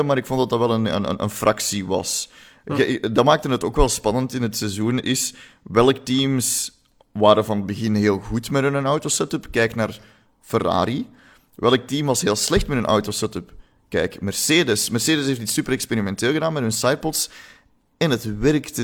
maar ik vond dat dat wel een, een, een fractie was. Dat maakte het ook wel spannend in het seizoen, is welke teams waren van het begin heel goed met hun auto-setup. Kijk naar Ferrari. Welk team was heel slecht met hun auto-setup? Kijk, Mercedes. Mercedes heeft iets super experimenteel gedaan met hun sidepods en het werkte